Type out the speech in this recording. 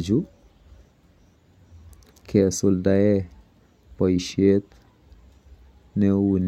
chuu kesuldaen boishet neuni